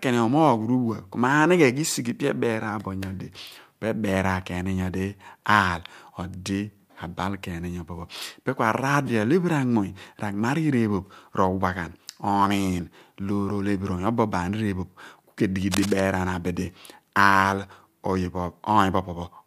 ken omoogh ruuphua ku m'anighe risigh ipe ebeeraan bo nyodi pa abeeraan ni ken nyodi aal, odi ka bal kan ni nyopi pho. iiphen ku araar di alephiri anmuny ri ammariir ephoph rowa ghan oniin loor abidi ku k'edighi dibeeraan abidi aalan